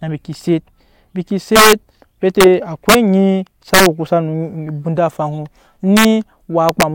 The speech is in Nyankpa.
na embi ke set, embi ke set bete akwa onyi sa we okusa no obunda afaŋ eni waa kpam